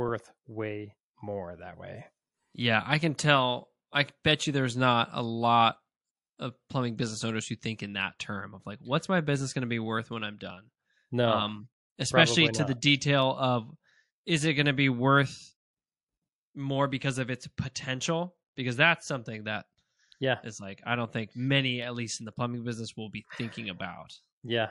worth way more that way. Yeah, I can tell. I bet you there's not a lot of plumbing business owners who think in that term of like, what's my business going to be worth when I'm done? No. Um, especially to not. the detail of is it going to be worth more because of its potential? Because that's something that yeah is like I don't think many, at least in the plumbing business, will be thinking about. Yeah.